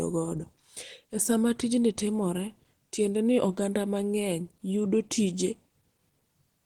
godo. Esama tijni timore tiendeni oganda mang'eny yudo tije